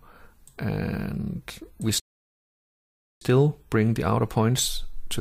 And we still bring the outer points to